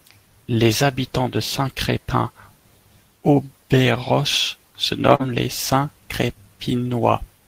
Les habitants de Saint-Crépin-d'Auberoche se nomment les Saint-Crépinois.